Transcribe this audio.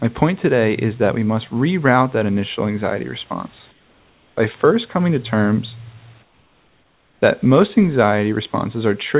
My point today is that we must reroute that initial anxiety response by first coming to terms that most anxiety responses are triggered